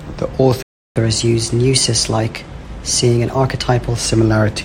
The authors use neusis-like, seeing an archetypal similarity